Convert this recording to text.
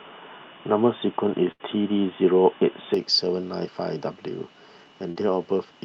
Number Sequence is T D zero eight six seven nine five W and date of birth